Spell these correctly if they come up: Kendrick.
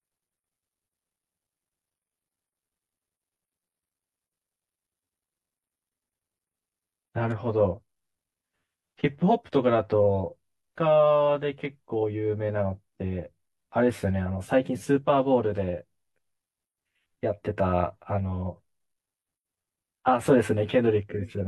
なるほど。ヒップホップとかだと、カで結構有名なのって、あれですよね、あの、最近スーパーボールでやってた、あの、あ、そうですね、ケンドリックですよ